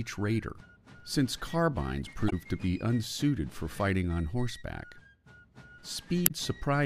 each raider, since carbines proved to be unsuited for fighting on horseback. Speed, surprise,